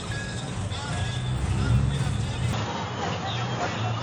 nashula keret aitobir empiron enkulupuoni.